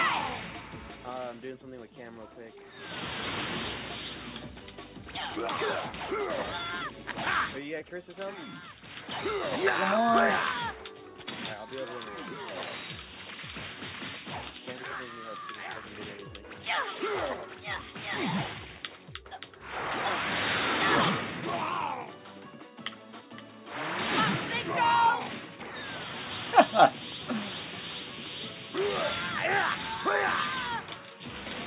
Uh, I'm doing something with Cam real quick. Are you at Chris or something? Yeah. Alright, I'll be over